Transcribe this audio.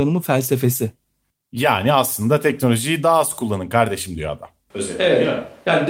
felsefesi. Yani aslında teknolojiyi daha az kullanın kardeşim diyor adam. Özetle evet. değil mi? Yani değerli